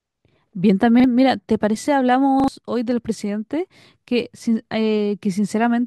Bien también. Mira, ¿te parece hablamos hoy del presidente? Que, sin- eh, que sinceramente